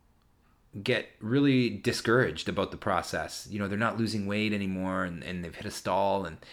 get really discouraged about the process. You know, they're not losing weight anymore and, and they've hit a stall and